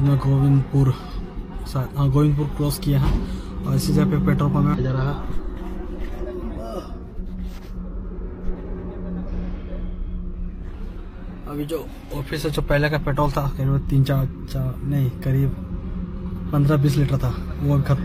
में गोविंदपुर हाँ गोविंदपुर क्रॉस किए हैं और इसी जगह पे पेट्रोल पंप जा रहा है अभी जो ऑफिस से जो पहले का पेट्रोल था करीब तीन चार चार नहीं करीब पंद्रह बीस लीटर था वो अभी